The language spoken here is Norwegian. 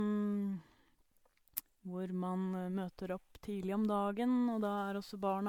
Hvor man møter opp tidlig om dagen, og da er også barna